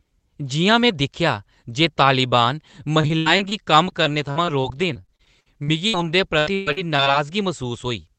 जिʼयां में दिक्खेआ जे तालिबान महिलाएं गी कम्म करने थमां रोकदे न, मिगी उंʼदे प्रति बड़ी नराजगी मसूस होई।